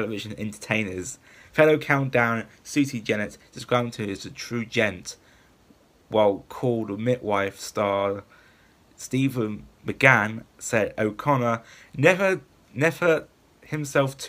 television entertainers. Fellow Countdown, Susie Jennett, described him as a true gent, while called a midwife star Stephen McGann said O'Connor never never himself too